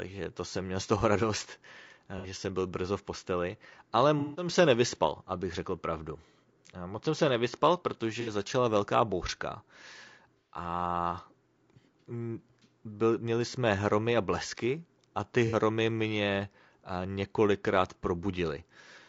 takže to jsem měl z toho radost. Eh, že jsem byl brzo v posteli, ale moc se nevyspal, abych řekl pravdu. Eh, moc jsem se nevyspal, protože začala velká bouřka a mm, byl, měli jsme hromy a blesky a ty hromy mě eh, několikrát probudily.